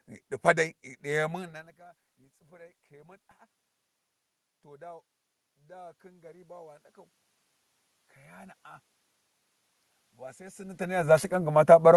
di padai, deyemu hyena ndaka ghi tsipurai khiyemu aa to da da khin ngari ba wa ndakau, kayana na va sai sinni taniyya za lthikanta barau